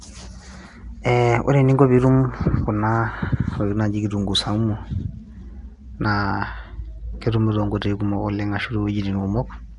Ee ore eninko pee itum Kuna tokitin naaji kitunkuu saumu, naa ketumi too nkoitoi kumok oleng ashu iwuejitin kumok,